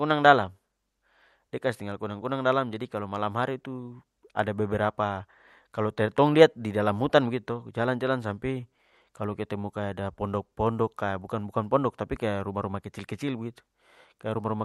dalam. De kasih tinggal kunang-kunang dalam jadi, kalo malam hari tu ada beberapa kalo tong lihat didalam hutan begitu to jalan-jalan sampe kalo ketemu kaya ada pondok-pondok, kaya bukan bukan- pondok tapi kaya rumah-rumah kecil kecil begitu. Kaya rumah-rumah